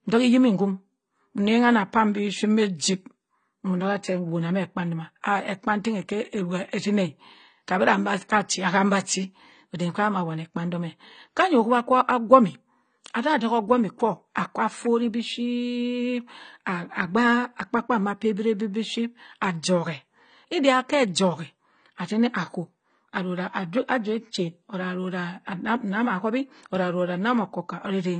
Ndokha ayimi nkum enana anna pa biphyit ma ajip ndok che wonna me ekpa domma ekpan ting awobh atzinna ko irra abenbi ka achi aham ba achi, adem cha be amam awon ekpan do me, ka nna owowbh ka ogowmi ada atzuk ogowmi kwa aka afuri biphyit abak apakapu ka ababirabit biphyit a chok ke ida ake achok-e atzini ako arowa ahowi or arowa mamah okkoka or ezen